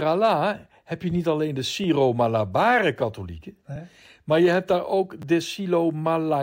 Kerala heb je niet alleen de Siro-Malabare katholieken. Maar je hebt daar ook de Silo-Malankaarse